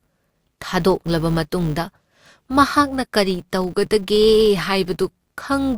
ꯊꯥꯗꯣꯛꯂꯕ ꯃꯇꯨꯡꯗ, ꯃꯍꯥꯛꯅ ꯀꯔꯤ ꯇꯧꯒꯗꯒꯦ ꯍꯥꯏꯕꯗꯨ ꯈꯪꯗꯅ